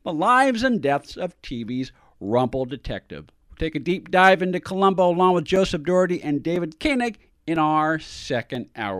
The Lives and Deaths of TV's Rumple Detective take a deep dive into Columbo along with Joseph Doherty and David Koenig in our second hour.